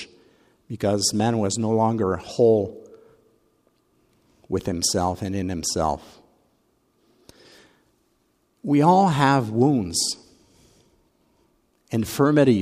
because man was no longer whole with himself and in himself. We all have wounds, infirmities